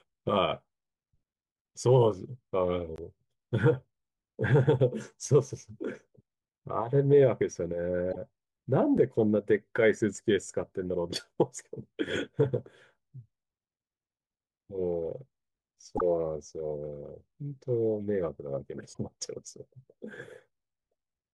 はい。そうです。あー そうそうそう。あれ迷惑ですよね。なんでこんなでっかいスーツケース使ってんだろうって思うんですけど。もう、そうなんですよ。本当迷惑なわけない困っちゃいますよ。